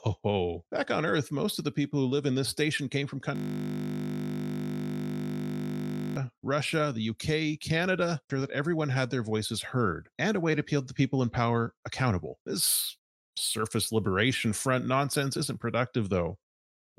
no. Back on Earth, most of the people who live in this station came from countries Russia, the UK, Canada, sure that everyone had their voices heard and a way to hold the people in power accountable. This surface liberation front nonsense isn't productive, though.